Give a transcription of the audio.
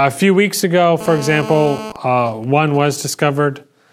a few weeks ago, for example, uh, one was discovered.